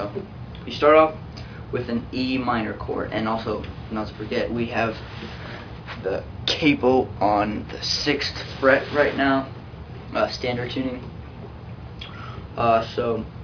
you start off with an E minor chord. And also, not to forget, we have the capo on the 6th fret right now, uh, standard tuning. Uh, so,